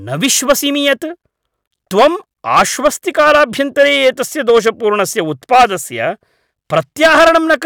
न विश्वसिमि यत् त्वम् आश्वस्तिकालाभ्यन्तरे एतस्य दोषपूर्णस्य उत्पादस्य प्रत्याहरणं न